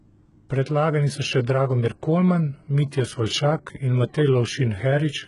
Predlagani so še Dragomir Kolman, Mitja Svoljšak in Matej Lovšin Herič,